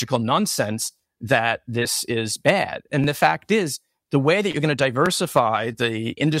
nonsense that this is bad. And the fact is, the way that you're going to diversify the